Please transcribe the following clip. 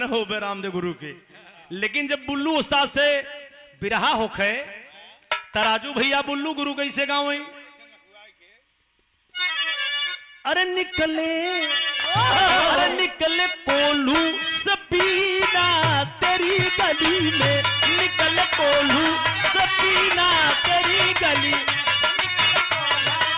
हो रामदेव गुरु के लेकिन जब बुल्लू उस्ताद से बिरा हो खे तराजू भैया बुल्लू गुरु कैसे गाँव अरे निकले अरे निकले कोलू